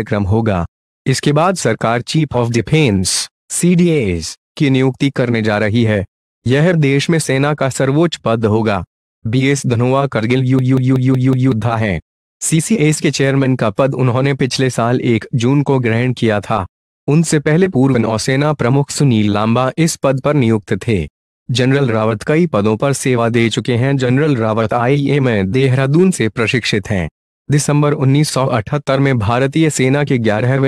कार्यक्रम होगा इसके बाद सरकार चीफ ऑफ डिफेंस सीडीएस की नियुक्ति करने जा रही है यह देश में सेना का सर्वोच्च पद होगा बी एस धनोआ करगिल युद्ध योद्धा हैं सीसीएस के चेयरमैन का पद उन्होंने पिछले साल एक जून को ग्रहण किया था उनसे पहले पूर्व नौसेना प्रमुख सुनील लांबा इस पद पर नियुक्त थे जनरल रावत कई पदों पर सेवा दे चुके हैं जनरल रावत आई में देहरादून से प्रशिक्षित हैं दिसंबर 1978 में भारतीय सेना के ग्यारहवें